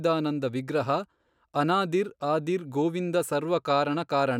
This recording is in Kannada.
ಸಚ್ಚಿದಾನಂದ ವಿಗ್ರಹಃ ಅನಾದಿರ್ ಆದಿರ್ ಗೋವಿಂದ ಸರ್ವ ಕಾರಣ ಕಾರಣಂ.